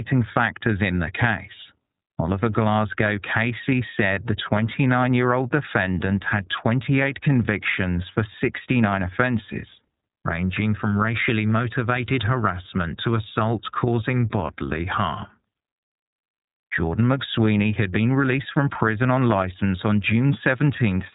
factors in the case, Oliver Glasgow KC said the 29 year old defendant had 28 convictions for 69 offences, ranging from racially motivated harassment to assault causing bodily harm. Jordan McSweeney had been released from prison on license on June 17,